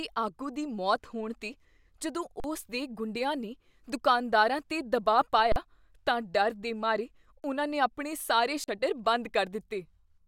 ਆਗੂ ਦੀ ਮੌਤ ਹੋਣ 'ਤੇ ਜਦੋਂ ਉਸ ਦੇ ਗੁੰਡਿਆਂ ਨੇ ਦੁਕਾਨਦਾਰਾਂ 'ਤੇ ਦਬਾਅ ਪਾਇਆ ਤਾਂ ਡਰ ਦੇ ਮਾਰੇ ਉਹਨਾਂ ਨੇ ਆਪਣੇ ਸਾਰੇ ਸ਼ਟਰ ਬੰਦ ਕਰ ਦਿੱਤੇ।